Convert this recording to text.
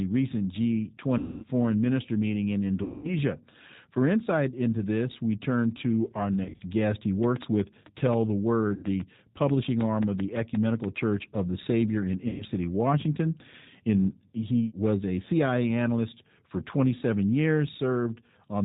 recent G20 foreign minister meeting in Indonesia. For insight into this, we turn to our next guest. He works with Tell the Word, the publishing arm of the Ecumenical Church of the Savior in inner city Washington. In, he was a CIA analyst for 27 years, served on